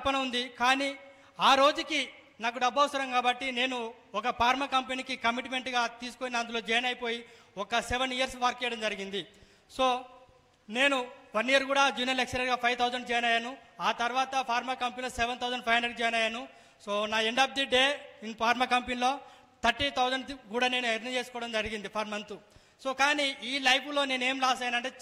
తప్పన ఉంది కానీ ఆ రోజుకి నాకు డబ్బు అవసరం కాబట్టి నేను ఒక ఫార్మా కంపెనీకి కమిట్మెంట్గా తీసుకొని అందులో జాయిన్ అయిపోయి ఒక సెవెన్ ఇయర్స్ వర్క్ చేయడం జరిగింది సో నేను వన్ ఇయర్ కూడా జూనియర్ లెక్చరర్గా ఫైవ్ థౌజండ్ జాయిన్ అయ్యాను ఆ తర్వాత ఫార్మా కంపెనీలో seven thousand five hundred join అయ్యాను సో నా end of the day in pharma కంపెనీలో థర్టీ థౌజండ్ కూడా నేను ఎర్న్ చేసుకోవడం జరిగింది ఫర్ మంత్ సో కానీ ఈ లైఫ్లో నేను ఏం లాస్ అయ్యానంటే